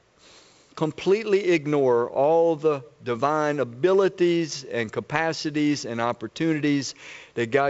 completely ignore all the divine abilities and capacities and opportunities that God